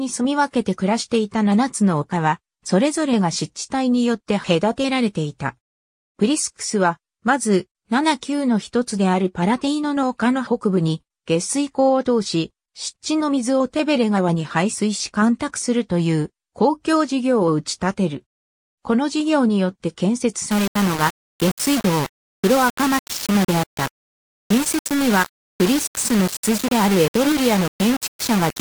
に住み分けて暮らしていた7つの丘は、それぞれが湿地帯によって隔てられていた。プリスクスは、まず、7級の一つであるパラティーノの丘の北部に、下水溝を通し、湿地の水をテベレ川に排水し干拓するという、公共事業を打ち立てる。この事業によって建設されたのが、下水道、黒赤巻島であった。建設には、プリスクスの羊であるエトルリアの建築者が